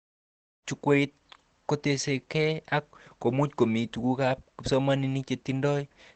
Chobetab jukwait kotesakei ak komuch komi tugukab kisomanink chetindoi